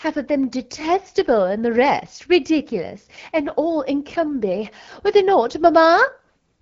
half of them detestable and the rest ridiculous, and all incumby. Were they not, mamma?